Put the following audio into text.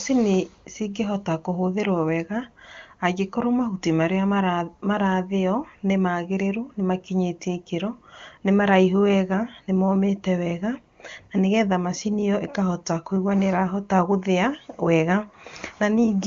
Macini cingĩhota kũhũthĩrwo wega, angĩkorwo mahuti marĩa marathĩo, nĩ magĩrĩru, nĩ makinyĩtie ikĩro, nĩ maraihu wega, nĩ momĩte wega, na nĩgetha macini ĩyo ĩkahota kũigwa nĩ ĩrahota gũthĩa wega, na ningĩ